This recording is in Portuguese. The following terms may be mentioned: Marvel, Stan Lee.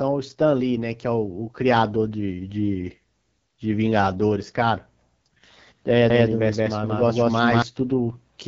ao Stan Lee, né? Que é o, o criador de, de, de Vingadores, cara. é, do universo Marvel. Eu gosto mais tudo